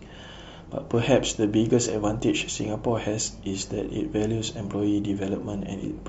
but perhaps the biggest advantage Singapore has is that IT values employee development and IT